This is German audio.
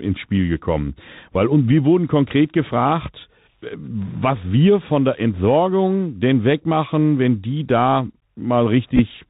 ins Spiel gekommen. Weil und wir wurden konkret gefragt, äh, was wir von der Entsorgung denn wegmachen, wenn die da mal richtig